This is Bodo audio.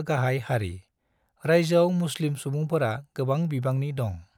गाहाय हारि, रायजोयाव मुस्लिम सुबुंफोरा गोबां बिबांनि दं।